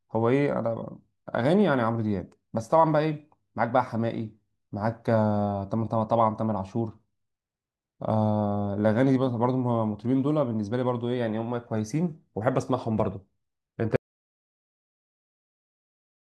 هو ايه انا اغاني يعني عمرو دياب بس طبعا بقى ايه معاك بقى حماقي معاك آه، طبعا طبعا طبعاً تامر عاشور آه الاغاني دي برضه برضه المطربين دول بالنسبه لي برضه ايه يعني هم كويسين وبحب اسمعهم برضه انت